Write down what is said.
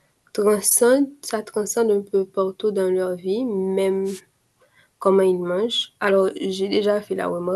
Transcende, ça transcende un peu partout dans leur vie, même comment ils mangent. Alors, j'ai déjà fait la remarque,